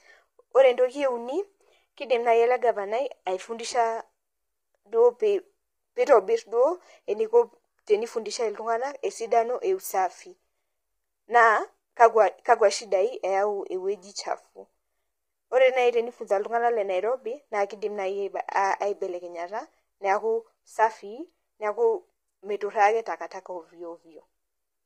Oore entoki ee uni keidim naaji eele gavanai aifundisha duo peeeitibir duo eneiko teneifundidhai iltung'anak osidano ee usafi. Naa kakwa shidai eyau ewueji chafu. Oore naaji teneifunza iltung'anak le Nairobi, naa keidim naaji aibelenyata, niaku safii niaku meituraa aake takataka ovyo ovyo.